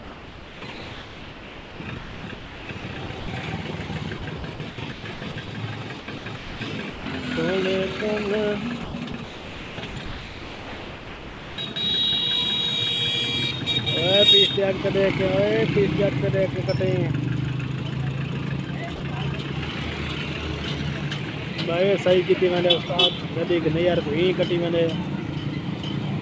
कोने कोने ओए पीस त्याग के देख ओए पीस त्याग बायो सही की मैंने उस्ताद नदी की नैर तो यहीं कटी मैंने